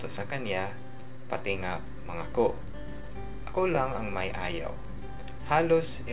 sa kanya, pati nga mga ko. Ako lang ang may ayaw. Halos